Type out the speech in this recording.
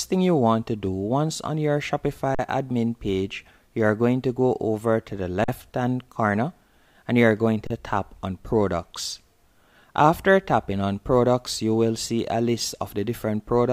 thing you want to do once on your Shopify admin page, you are going to go over to the left hand corner and you are going to tap on products. After tapping on products, you will see a list of the different products